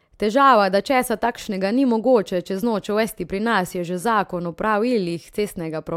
Težava, da česa takšnega ni mogoče čez noč uvesti pri nas, je že Zakon o pravilih cestnega